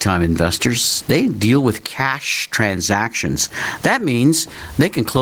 time investors they deal with cash transactions. That means they can close